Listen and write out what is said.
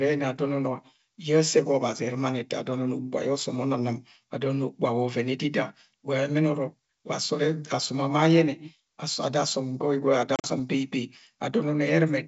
ẹrẹ adọn ọnnẹ yẹ ẹsẹ ga Ọbazi ẹr̵imani ẹta adọn onnẹ ukpuga yẹ ọsọm unun̵im. Adọn ọnnẹ ukpuga wa ọvẹn idida. Wa emẹn ọrọk, ma asọm ama ayẹnẹ ada asọm gọigoi ada asom beibei Adọn ọnnẹ yẹ ẹrẹ ẹr̵ima